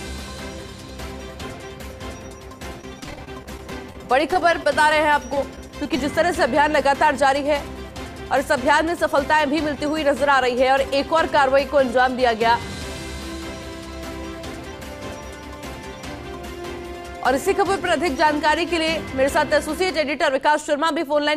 बड़ी खबर बता रहे हैं आपको क्योंकि जिस तरह से अभियान लगातार जारी है और इस अभियान में सफलताएं भी मिलती हुई नजर आ रही है और एक और कार्रवाई को अंजाम दिया गया और इसी खबर पर अधिक जानकारी के लिए मेरे साथ एसोसिएट एडिटर विकास शर्मा भी फोन लाइन